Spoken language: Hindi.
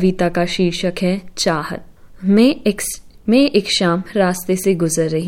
कविता का शीर्षक है चाहत मैं एक मैं एक शाम रास्ते से गुज़र रही